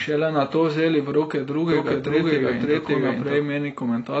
šele nato vzeli v roke drugega, tretjega in tako naprej, meni komentator.